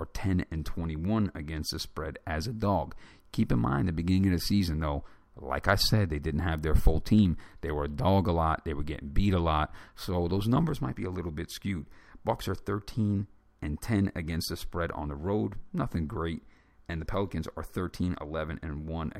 are 10 and 21 against the spread as a dog. Keep in mind the beginning of the season, though, like I said, they didn't have their full team. They were a dog a lot. They were getting beat a lot. So those numbers might be a little bit skewed. Bucks are 13 and 10 against the spread on the road. Nothing great. And the Pelicans are 13, 11, and 1